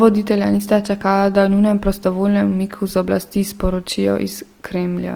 voditelja nista čakala, da o njunem prostovoljnem umiku z oblasti sporočijo iz Kremlja.